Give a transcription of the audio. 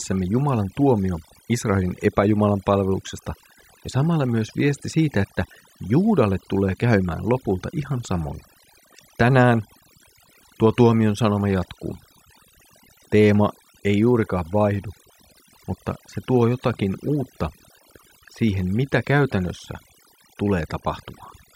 edessämme Jumalan tuomio Israelin epäjumalan palveluksesta ja samalla myös viesti siitä, että Juudalle tulee käymään lopulta ihan samoin. Tänään tuo tuomion sanoma jatkuu. Teema ei juurikaan vaihdu, mutta se tuo jotakin uutta siihen, mitä käytännössä tulee tapahtumaan.